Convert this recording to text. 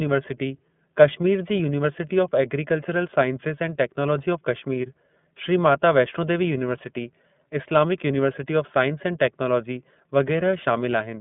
University, Kashmir जी university of agricultural sciences and technology of Kashmir, Shri Mata Vaishno Devi university, Islamic university of science and technology वग़ैरह शामिल आहिनि।